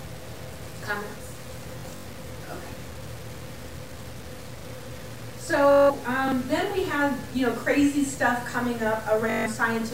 Comments? Okay. So um, then we have you know crazy stuff coming up around scientific